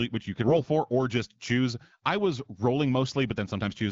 which you can roll for or just choose. I was rolling mostly, but then sometimes choosing,